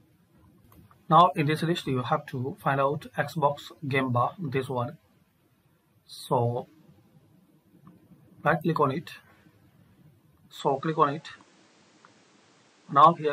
Now in this list you have to find out Xbox game bar, this one. So right click on it. So click on it. Now here